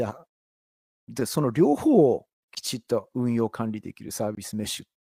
間で、その両方をきちっと運用管理できるサービスメッシュ